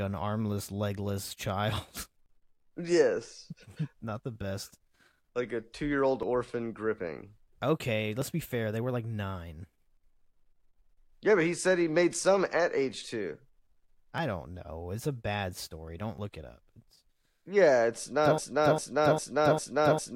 an armless, legless child. Yes. Not the best. Like a two year old orphan gripping. Okay, let's be fair. They were like nine. Yeah, but he said he made some at age two. I don't know. It's a bad story. Don't look it up. It's, yeah, it's not don't